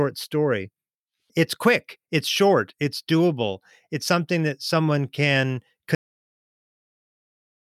short story. It's quick, it's short, it's doable. It's something that someone can